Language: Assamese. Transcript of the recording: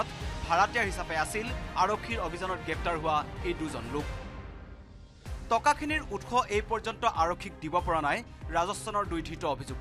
ভাড়াতীয়া হিচাপে আছিল আৰক্ষীৰ অভিযানত গ্ৰেপ্তাৰ হোৱা এই দুজন লোক টকাখিনিৰ উৎস এই পৰ্যন্ত আৰক্ষীক দিব পৰা নাই ৰাজস্থানৰ দুই ধৃত অভিযুক্তই